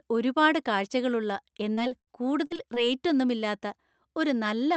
ഒരുപാട് കാഴ്ചകൾ ഉള്ള എന്നാൽ കൂടുതൽ റേറ്റ് ഒന്നുമില്ലാത്ത ഒരു നല്ല